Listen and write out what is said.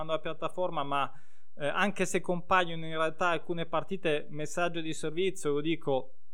la piattaforma, ma eh, anche se compaiono in realtà alcune partite, messaggio di servizio, lo dico,